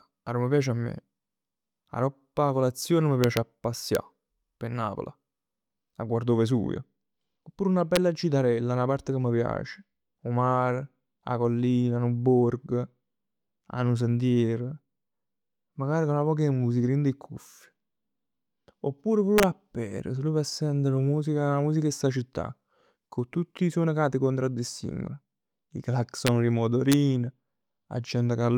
addo m' piace a me. Aropp 'a colazione m' piace a pazzià p' Napl. A guardà 'o Vesuvio. Pur 'na bella gitarell 'a 'na parte che m' piace. 'O mare, 'a collina, nu borgo. 'A nu sentiero. Magari cu nu poc 'e musica dint 'e cuffie. Oppure pur 'a per, sul p' sent musica, 'a musica 'e sta città. Cu tutt 'e suoni ca t' contraddistinguono. 'E clacson d' 'e motorini, 'a gent che